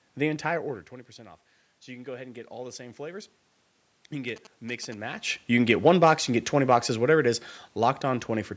The entire order, 20% off. So you can go ahead and get all the same flavors. You can get mix and match. You can get one box, you can get 20 boxes, whatever it is. Locked on 20 for